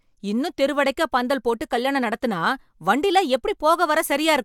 இன்னும் தெருவடைக்க பந்தல் போட்டு கல்யாணம் நடத்தினா, வண்டிலாம் எப்படி போக வர சரியா